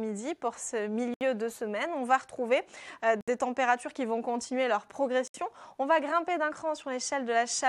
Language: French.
pour ce milieu de semaine. On va retrouver euh, des températures qui vont continuer leur progression. On va grimper d'un cran sur l'échelle de la chaleur.